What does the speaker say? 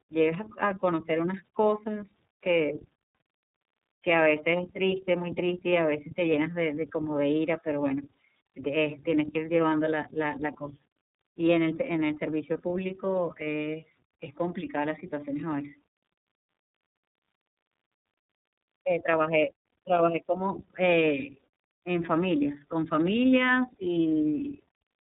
llegas a, a conocer unas cosas que, que a veces es triste, muy triste y a veces te llenas de, de como de ira, pero bueno, te- es- tienes que ir llevando la, la, la cosa. Y en el, se- en el servicio público eh, es complicada las situaciones a veces. eh, trabajé, trabajé como eh, en familias, con familias y